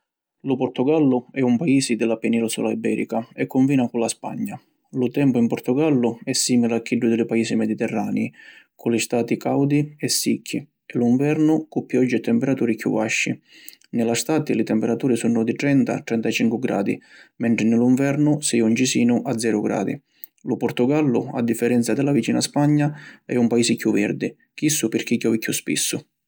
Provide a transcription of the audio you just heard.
Lu Portogallu è un paisi di la Penisula Iberica e cunfina cu la Spagna. Lu tempu in Portogallu è simili a chiddu di li paisi mediterranî, cu li stati caudi e sicchi e lu nvernu cu pioggi e temperaturi chiù vasci. Ni la stati li temperaturi sunnu di trenta - trentacincu gradi mentri ni lu vernu si junci sinu a zeru gradi. Lu Portogallu, a differenza di la vicina Spagna, è un paisi chiù virdi chissu pirchì chiovi chiù spissu.